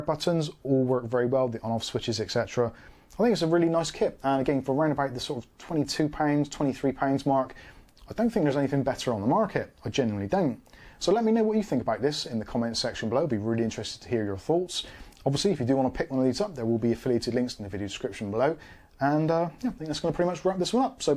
buttons all work very well, the on-off switches, etc. I think it's a really nice kit, and again, for around about the sort of £22, £23 mark, I don't think there's anything better on the market. I genuinely don't. So let me know what you think about this in the comments section below. I'd be really interested to hear your thoughts. Obviously, if you do want to pick one of these up, there will be affiliated links in the video description below. And uh, yeah, I think that's going to pretty much wrap this one up. So